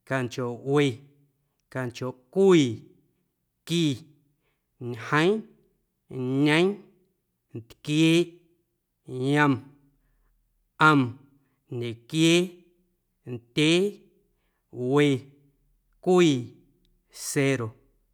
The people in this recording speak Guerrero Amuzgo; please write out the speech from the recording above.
Canchowe, canchocwii, qui, ñjeeⁿ, ñeeⁿ, ntquieeꞌ, yom, ꞌom, ñequiee, ndyee, we, cwii, cero.